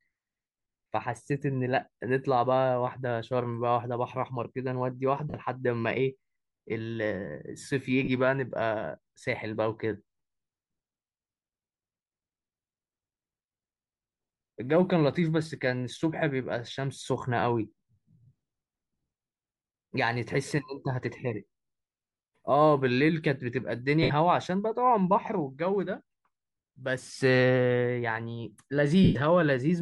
فحسيت ان لا نطلع بقى واحده شرم بقى واحده بحر احمر كده نودي واحده لحد ما ايه ال- الصيف يجي بقى نبقى ساحل بقى وكده الجو كان لطيف بس كان الصبح بيبقى الشمس سخنه قوي يعني تحس ان انت هتتحرق اه بالليل كانت بتبقى الدنيا هوا عشان بقى طبعا بحر والجو ده بس آه، يعني لذيذ هوا لذيذ